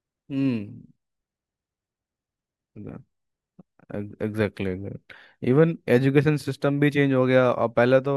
हम्म exactly even education system भी change हो गया अब पहले तो